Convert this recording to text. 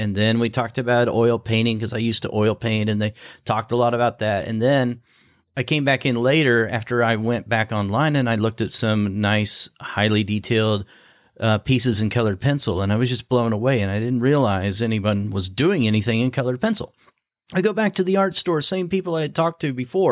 And then we talked about oil painting because I used to oil paint and they talked a lot about that. And then I came back in later after I went back online and I looked at some nice, highly detailed uh, pieces in colored pencil, and I was just blown away. And I didn't realize anyone was doing anything in colored pencil. I go back to the art store, same people I had talked to before